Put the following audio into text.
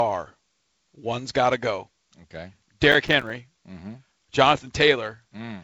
star. One's got to go. Okay. Derrick Henry, mm-hmm. Jonathan Taylor, mm.